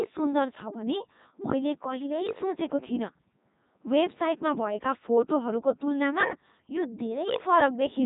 सुन्दर छ भनी मैले कहिल्यै सोचेको थिइनँ। वेबसाइटमा भएका फोटोहरूको तुलनामा यो धेरै फरक देखिन्छ।